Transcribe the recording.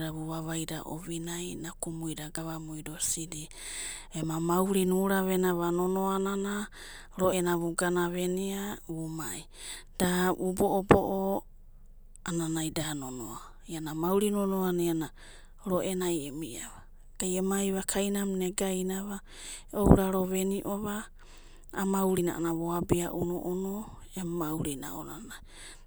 vu vavai ouinai, nakaumuida, agavamuida osidi, ema maurina uravena nonoa'nana, roena vu gana venia vu mai, da vu bo'o bo'o, a'anana ai da nonoa, ia na mauri nonoana a'anana roenai emiava, gai emaiva kainamuna egainava e'ouraro veniova, a'a maurina voabia unu'unu emu maurina aonanai,